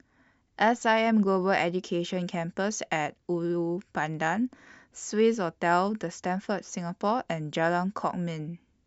S I M Global Education Campus At Ulu Pandan Swissotel The Stamford Singapore and Jalan Kwok Min